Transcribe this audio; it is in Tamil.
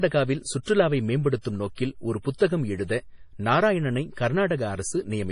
கர்நாடகாவில் சுற்றுலாவை மேம்படுத்தும் நோக்கில் ஒரு புத்தகம் எழுத நாராயணனை கர்நாடக அரசு